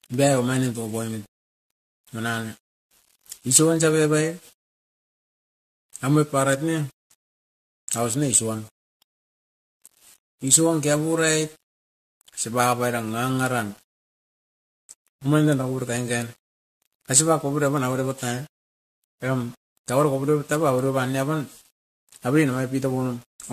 biako mainit tou poimit. Manan isioun osa bia biai e amui paraiet ne aus ne isoan, isoan kepuraiet osipa pairam nanga ran, umain dan a wuri kainkain a sipak kupere pan avere pait ai, em tauara kopiroput taua oboro ban neovan, abui namai puito wamin